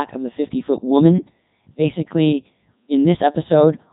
of the 50 Foot Woman. Basically, in this episode,